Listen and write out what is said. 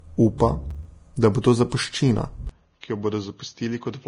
Upa, da bo to zapuščina, ki jo bodo zapustili kot